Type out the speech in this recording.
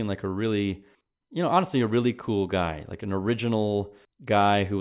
like a really, you know, honestly, a really cool guy, like an original guy who